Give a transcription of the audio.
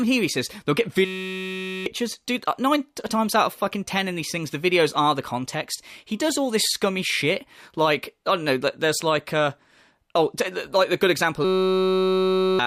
even here he says, they'll get videos, pictures. Dude, uh, nine times out of fucking ten in these things, the videos are the context. He does all this scummy shit, like, I don't know, there's like, uh, Oh, like the good example that